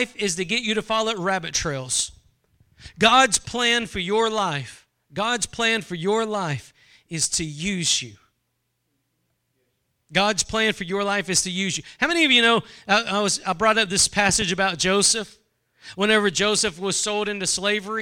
is to get you to follow rabbit trails. God's plan for your life, God's plan for your life is to use you. God's plan for your life is to use you. How many of you know? I, I was, I brought up this passage about Joseph. Whenever Joseph was sold into slavery